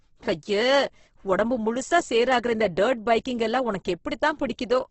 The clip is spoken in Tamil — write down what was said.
அய்ய, ஒடம்பு முழுசா சேராகுற இந்த டர்ட் பைக்கிங் எல்லாம் உனக்கு எப்படித்தான் பிடிக்குதோ?